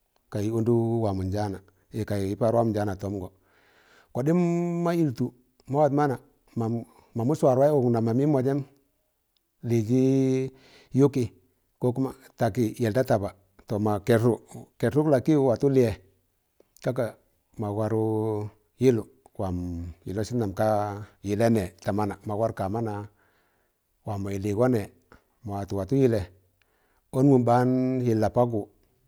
Kayị ọndụk wamọ njaana kayị par wamọ njaana tọmgọ, kọɗịm ma iltụ ma wat mana mamụ swar waị ụk nam mọ mịmọ jẹm lịzị yụke kokuma takị yẹl da taɓa pọn ma kẹrtụ kẹrtụk lakịyụ, warẹ yịllụ wam yị lọsịn wam ka yịlẹ nẹ ta mana, mọk war ka mana wam mọị lịgọ nẹ, mọ watụ yịlẹ ọn mụn ɓaan yịlla pakwu,̣